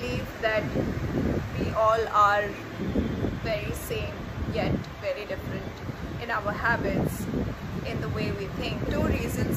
believe that we all are very same yet very different in our habits in the way we think two reasons